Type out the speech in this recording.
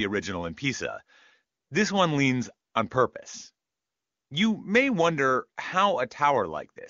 original in Pisa, this one leans on purpose. You may wonder how a tower like this,